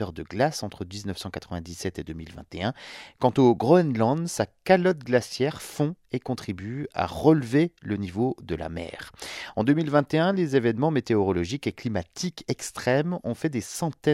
de glace entre 1997 et 2021. Quant au Groenland, sa calotte glaciaire fond et contribue à relever le niveau de la mer. En 2021, les événements météorologiques et climatiques extrêmes ont fait des centaines